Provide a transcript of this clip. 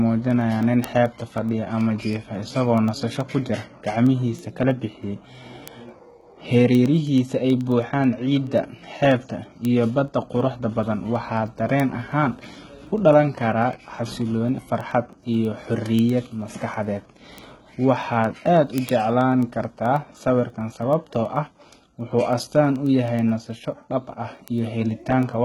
muujinaya nin xeebta fadhiya ama jiifa isagoo nasasho ku jira, gacmihiisa kala bixiyay, hareerihiisana ay buuxaan ciidda xeebta iyo badda quruxda badan, waxa dareen ahaan ku dhalan kara xasilooni, farxad, iyo xorriyad maskaxeed. Waxaad aad u jeclaan kartaa sawirkan sababtoo ah wuxuu astaan u yahay nasasho dhab ah iyo helitaanka